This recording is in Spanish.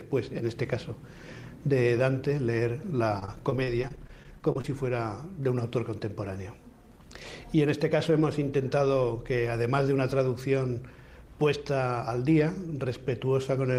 después, en este caso, de Dante, leer la comedia como si fuera de un autor contemporáneo. Y en este caso hemos intentado que, además de una traducción puesta al día, respetuosa con